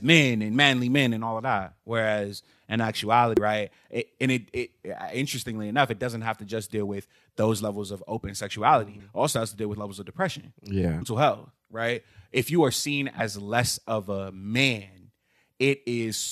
men and manly men and all of that whereas in actuality right it, and it, it uh, interestingly enough it doesn't have to just deal with those levels of open sexuality mm-hmm. also has to deal with levels of depression yeah mental health right if you are seen as less of a man it is